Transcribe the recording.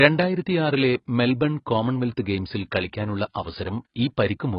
രണ്ടായിരത്തിആറിലെ Melbourne Commonwealth ഗെയിംസിൽ കളിക്കാനുള്ള അവസരം ഈ പരിക്കുമൂലം